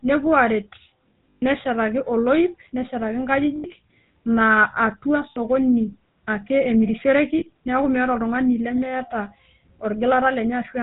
nepuo aret neshetaki oloip , neshetaki nkajijik naa atua sokoni ake emirishoreki , niaku meeta oltungani lemeeta orgilata lenye ashu